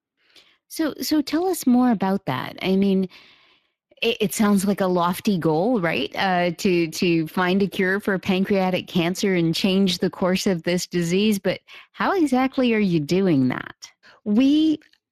So, so tell us more about that. I mean, it, it sounds like a lofty goal, right? Uh, to to find a cure for pancreatic cancer and change the course of this disease. But how exactly are you doing that? We